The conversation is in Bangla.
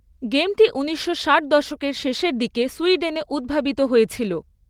গেমটি উনিশশো ষাট দশকের শেষের দিকে সুইডেনে উদ্ভাবিত হয়েছিল।